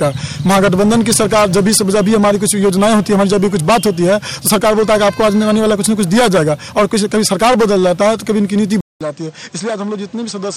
का महागठबंधन की सरकार जब भी जब भी हमारी कुछ योजनाएं होती है हमारी जब भी कुछ बात होती है तो सरकार बोलता है कि आपको आने वाला कुछ ना कुछ दिया जाएगा और कुछ कभी सरकार बदल जाता है तो कभी इनकी नीति बदल जाती है इसलिए आज हम लोग जितने भी सदस्य